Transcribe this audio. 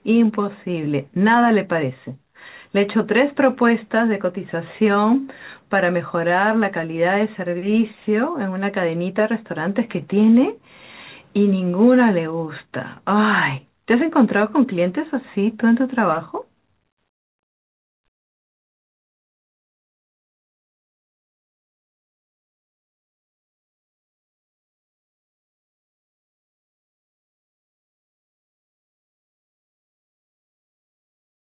imposible, nada le parece. Le he hecho tres propuestas de cotización para mejorar la calidad de servicio en una cadenita de restaurantes que tiene y ninguna le gusta. Ay, ¿te has encontrado con clientes así tú en tu trabajo?